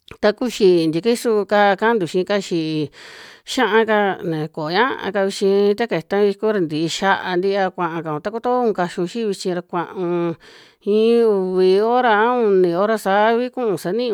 taku xi'í tikisu'ka kantu xii ka, xi'í xi'aa ka ni ko ña'aka vichi ta ketaun iku ra ntii xia ntia kuaa kaun ta kutoun kaxiun xi'í vichi ra, kuaun iin uvi hora, a uni hora saavi kuun sa niiun